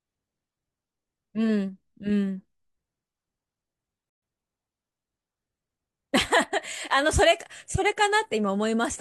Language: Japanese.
うん。うん。あの、それか、それかなって今思いまし